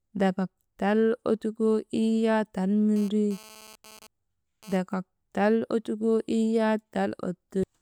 dakak tal ottukoo iyyaa tal mendrii, dakak tal ottukoo iyyaa tal oddoy,